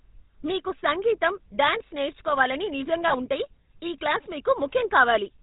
మీకు సంగీతం, డాన్స్ నేర్చుకోవాలని నిజంగా ఉంటే, ఈ క్లాస్ మీకు ముఖ్యం కావాలి.